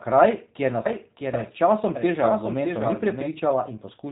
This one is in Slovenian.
kraj, kjer nas pred časom teža argumentov ni prepričala, in